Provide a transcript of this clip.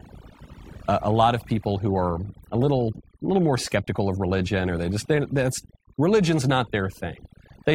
uh, a lot of people who are a little a little more skeptical of religion, or they just they, that's religion's not their thing. They